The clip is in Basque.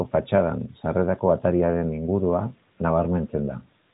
fatxadan sarrerako atariaren ingurua nabarmentzen da.